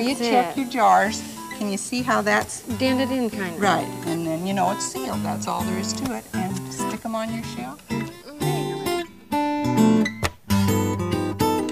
you check your jars can you see how that's... Dented in, kind of. Right. And then, you know, it's sealed. That's all there is to it. And stick them on your shelf.